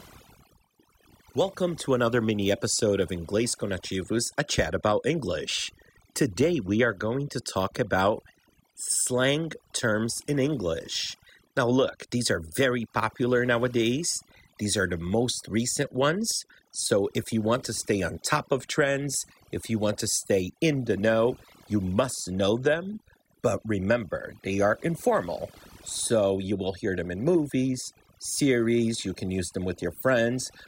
Welcome to another mini episode of Inglês com Nativos, a chat about English. Today we are going to talk about slang terms in English. Now look, these are very popular nowadays. These are the most recent ones. So if you want to stay on top of trends, if you want to stay in the know, you must know them. But remember, they are informal. So you will hear them in movies, series, you can use them with your friends,